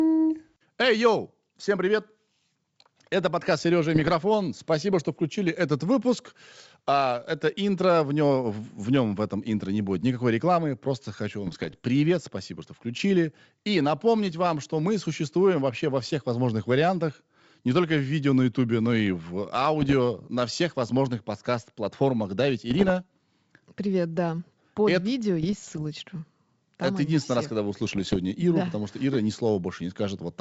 Эй, йоу! Всем привет! Это подкаст «Сережа и микрофон». Спасибо, что включили этот выпуск. А, это интро, в нем, в нем, в этом интро не будет никакой рекламы. Просто хочу вам сказать привет, спасибо, что включили. И напомнить вам, что мы существуем вообще во всех возможных вариантах. Не только в видео на ютубе, но и в аудио. На всех возможных подкаст-платформах. Да, ведь, Ирина? Привет, да. Под это... видео есть ссылочка. Это единственный все. раз, когда вы услышали сегодня Иру, да. потому что Ира ни слова больше не скажет вот